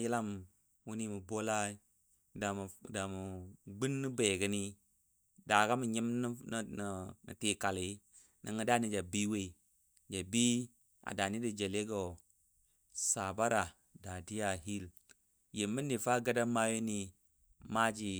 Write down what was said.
alara bur wuni bola da mə gun nə begəni dagɔ mə nyim nə tikali daga ja bɨɨ woi ja bɨɨ a dani ja jele go sabara Dadiya Hill, nyimi fa gadamoyo ni maaji